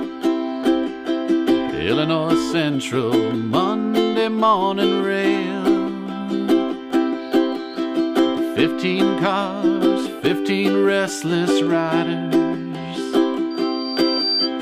Illinois Central, Monday morning rail. 15 cars, 15 restless riders.